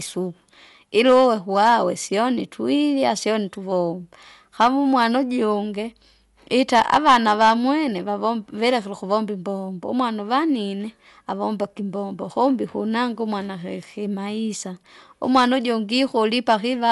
Ili uwe kuwawesa sione twirya sione tuvomba, kamu umwana ujungi, ita avana vamwene vavombe vilekile ukuvomba imbombo umwana uvanine! avomba kimbombo kumbe ikunanga umwana hekimaisa. Umwana ujungi ikulipa kiva